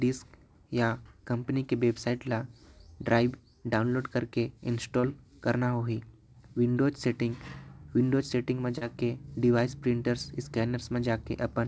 डिवाइस करे के बाद